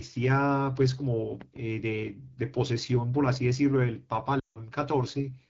Eucaristía pues como eh, de, de posesión, por así decirlo, del Papa León XIV.